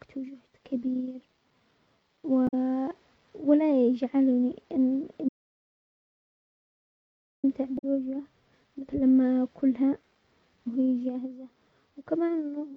وجهد كبير، و-ولا يجعلني ان ان استمتع بالوجبه مثل لما اكلها وهي جاهزة، وكمان انه